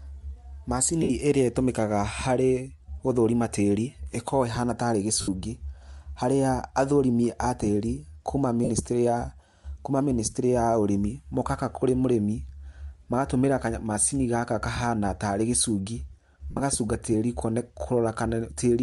Macini ĩrĩa ĩtũmĩkaga harĩ gũthũrima tĩri ĩkoragwo ĩhana tarĩ gĩcungi, harĩa athũrimi a tĩri kuma mĩnĩstĩrĩ ya, kuma mĩnĩstĩrĩ ya ũrĩmi mokaga kũrĩ mũrĩmi, magatũmĩra kamacini gaka kahana tarĩ gũcungi, magacunga tĩri kũrora kana tĩri